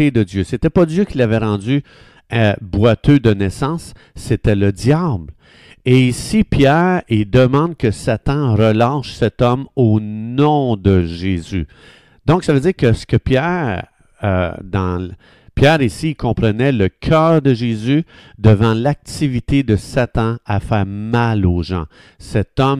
de Dieu. C'était pas Dieu qui l'avait rendu euh, boiteux de naissance, c'était le diable. Et ici, Pierre, il demande que Satan relâche cet homme au nom de Jésus. Donc, ça veut dire que ce que Pierre, euh, dans, Pierre ici, il comprenait le cœur de Jésus devant l'activité de Satan à faire mal aux gens. Cet homme